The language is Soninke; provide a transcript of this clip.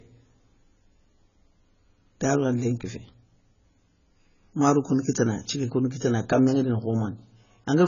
darouwani lénki fé, maroukou ona kitana tigua ké ona kitana, kamé nŋa rini kho mané, angari